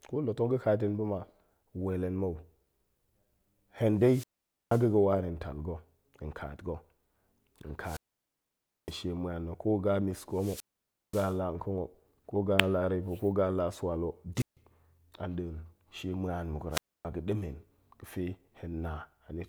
ko la tong ga̱ kaat hen bama, wel hen mou, hen ga̱ waar, hen tal ga̱, hen kaat ga̱, hen shie na̱an na̱, ko ga̱ a miskoom laa nkongo, ko ga̱ a lareepo, ko ga̱ a lasual o, a nɗin shie ma̱an muk ga̱ ɗemen ga̱fe hen na anito,